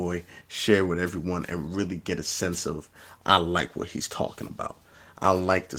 share with everyone, and really get a sense of I like what he's talking about. I like the